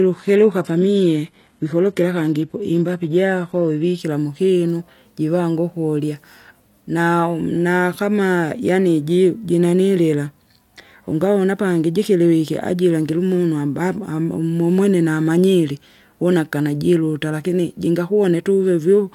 ukiruka pamie, wikurukira kangi ipo- imbapi jako wivikira muhinu. Jivange ukurya, nau- nakama yaani ji- jinanilila, umbavona pangi jikiliwike ajira ngirumurumu amabam- ama- umumwene namanyire, wunakana jiruta lakini jingakuvona ituve vyu-